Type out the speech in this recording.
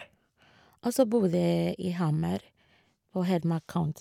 Og så bodde i Hammer på Hedmark county.